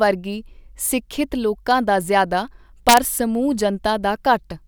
ਵਰਗੀ ਸਿਖਿਅਤ ਲੋਕਾਂ ਦਾ ਜ਼ਿਆਦਾ, ਪਰ ਸਮੂਹ ਜਨਤਾ ਦਾ ਘਟ.